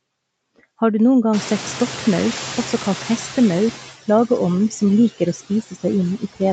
Har du noen gang sett stokkmaur, også kalt hestemaur, plageånden som liker å spise seg inn i